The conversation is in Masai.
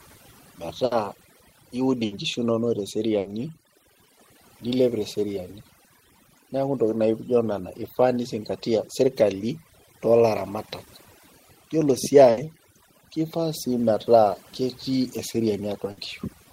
metaa iud inkishu inonok tesiriani, nilep teseriani, neeku intokitin naijo nena ifaa nizingatia serkali too laramatak , iyiolo sii ae naa kifaa metaa ketii eseriani atua inkishu,